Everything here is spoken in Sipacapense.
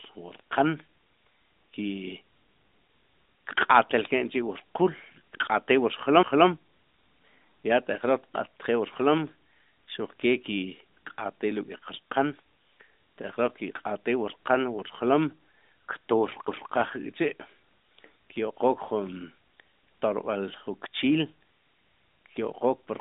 wur rqan ki kq'atelken k'chi' wu rqul kq'ateel wu rjlom, ya taq jroq tq'ateel wur jlom xuqkee ki'q'ateel wu keq rqan taq jroq ki'q'ateel wu rqan wu rjlom ktorqaj k'chi'kyo'qok jun torb'al jun kchiil kyo'qook pur